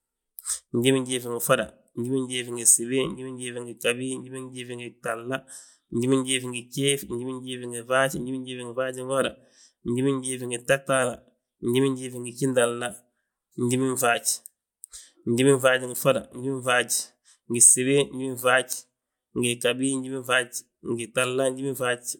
njiminjiif ngi ffoda njiminjiif ngi gsibi, njiminjiif ngi ghabi, njiminjiif ngi gtahla, njiminjiif ngi gjiif, njiminjiif ngi faaj, njiminjiif ngi faajingooda, njiminjiif ngi gtahtaala, njiminjiif ngi gjintahla, njiminfaaj, njiminfaaj ngi ffoda, ngi gsibi, njiminfaaj ngi ghabi, njiminfaaj ngi gtahla, njiminfaaj